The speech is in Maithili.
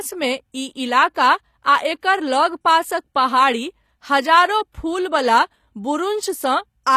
मासमे ई इलाका आ एकर लगपासक पहाड़ी हजारों फूलवला बुरुंशसँ